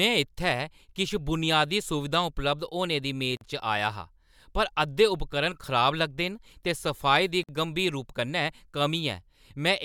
"में इत्थै किश बुनियादी सुविधां उपलब्ध होने दी मेदा च आया हा, पर अद्धे उपकरण खराब लगदे न, ते सफाई दी गंभीर रूप कन्नै कमी ऐ। में